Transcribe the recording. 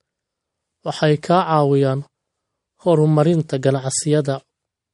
Waxay ka caawiyaan horumarinta ganacsiyada